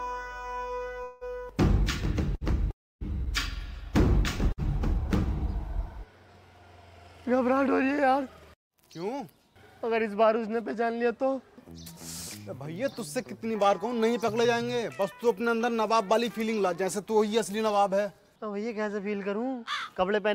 घबराहट हो रही है यार क्यों अगर इस बार उसने पहचान लिया तो भैया तुझसे कितनी बार कहूँ नहीं पकड़े जाएंगे बस तू अपने अंदर नवाब वाली फीलिंग ला जैसे तू ही असली नवाब है तो भैया कैसे फील करूँ कपड़े पहनने